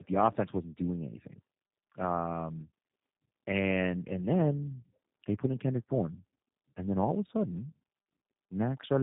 the offense wasn't doing anything. Um, and and then they put in Kendrick Bourne, and then all of a sudden, Mac started